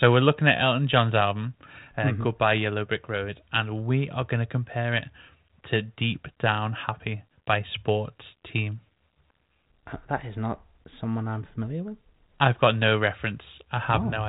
So we're looking at Elton John's album, uh, mm-hmm. Goodbye Yellow Brick Road, and we are going to compare it to Deep Down Happy by Sports Team. Uh, that is not someone I'm familiar with? I've got no reference. I have oh. no